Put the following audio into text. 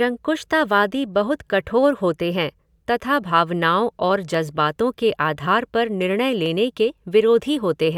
निरंकुशतावादी बहुत कठोर होते हैं तथा भावनाओं और जज़्बातों के आधार पर निर्णय लेने के विरोधी होते